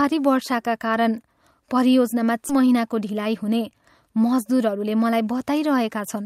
वर्षाका कारण परियोजनामा महिनाको ढिलाइ हुने मजदुरहरूले मलाई बताइरहेका छन्।